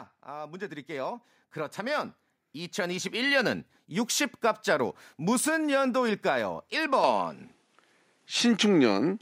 아, 문제 드릴게요. 그렇다면 2021년은 60갑자로 무슨 연도일까요? 1번. 신축년.